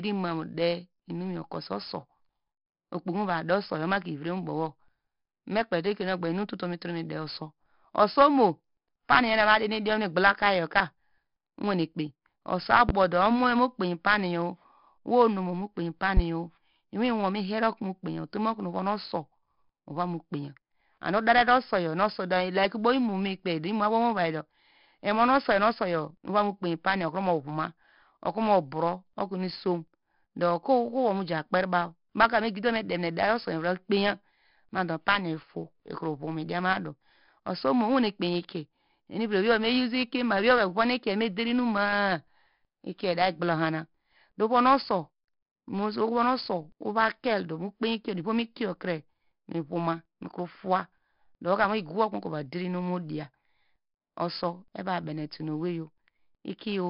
derimumu de inum yor kose uso, okpoki muva de uso omaki vre mubowo, me kpetubo inum mitutu mi de uso uso omo, pani yor nu ava dinu idiom nu igblakayoka uwane kpei, uso abodo omo mu kpi pamyor wo unu mu kpi paniyor iwin wo mu hera okonu mu kpeya, utumu okonu ovonu oso ovamu kpiya kamu odarete usoy kamu imo me, imo abomu vai do emun uso yor nu ovamu kpeyi pani okro mu voma okromu bro, doko wo mija kperibaw bawka me gidi okuno me demine dare uso yor madu paniyor ito ikro vom idian madu uso omo owene kpi iki ewevo me usio, ikima ikiyo idaglahana, ovon uso ova keldu ivom ikiyor kra mivoma mikro towa da woka migowo okonu movaderinu mudiya uso eva benetunu owei yor ikiyor